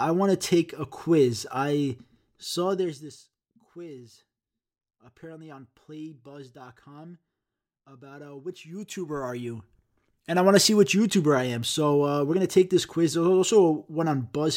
I want to take a quiz. I saw there's this quiz apparently on playbuzz.com about uh, which YouTuber are you? and I want to see which YouTuber I am. So uh, we're gonna take this quiz. There's also one on BuzzFeed.